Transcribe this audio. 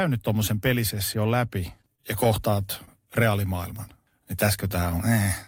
käynyt tuommoisen pelisession läpi ja kohtaat reaalimaailman, niin täskö tämä on, eh,